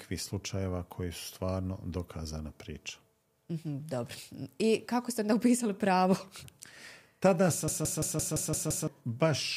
slučajeva koji su stvarno dokazana priča. Mhm, dobro. I kako ste onda upisali pravo? Tada sam baš